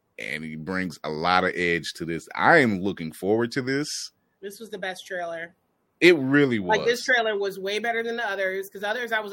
and he brings a lot of edge to this. I am looking forward to this. This was the best trailer. It really was. Like this trailer was way better than the others because others I was